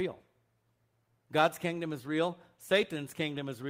real. God's kingdom is real, Satan's kingdom is